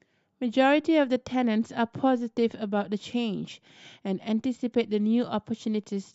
majority of the tenants are positive about the change and anticipate the new opportunities